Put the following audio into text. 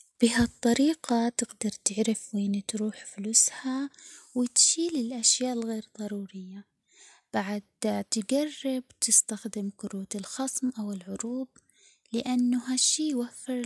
بهالطريقة تقدر تعرف وين تروح فلوسها وتشيل الأشياء الغير ضرورية، بعد تقرب تستخدم كروت الخصم أو العروض لأنه هالشي يوفر